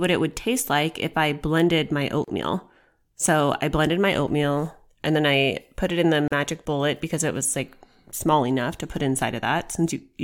what it would taste like if I blended my oatmeal so I blended my oatmeal and then I put it in the magic bullet because it was like small enough to put inside of that since you you